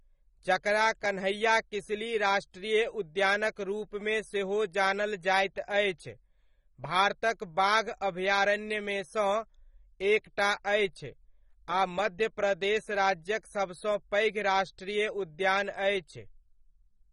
जकरा कन्हैया किसली राष्ट्रीय उद्यानक रूपमे सेहो जानल जाइत अछि, भारतक बाघ अभयारण्यमेसँ एक टा अछि आ मध्य प्रदेश राज्यक सबसँ पैघ राष्ट्रीय उद्यान अछि।